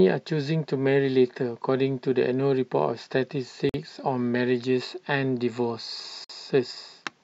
are choosing to marry later according to the annual report on statistics on marriages and divorces